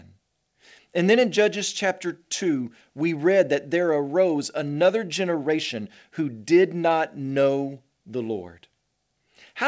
And then in Judges chapter 2, we read that there arose another generation who did not know the Lord. How